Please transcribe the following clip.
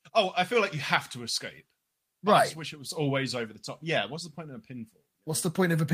Oh, I feel like you have to escape. Right. I wish it was always over the top. Yeah, what's the point of a pinfall? what's the point of a